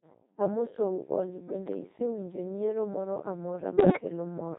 Amosou olly bende isewinjo nyiero moro amora ma kelo mor